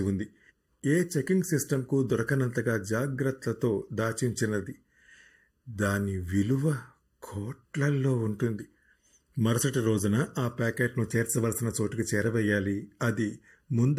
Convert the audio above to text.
ఉంది ఏ చెకింగ్ సిస్టంకు దొరకనంతగా జాగ్రత్తతో దాచించినది దాని విలువ కోట్లల్లో ఉంటుంది మరుసటి రోజున ఆ ప్యాకెట్ను చేర్చవలసిన చోటుకి చేరవేయాలి అది ముందుగా